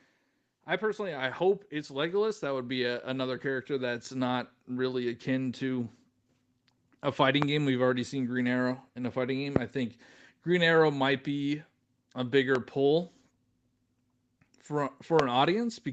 I personally, I hope it's Legolas. That would be a, another character that's not really akin to a fighting game. We've already seen Green Arrow in a fighting game. I think Green Arrow might be a bigger pull for for an audience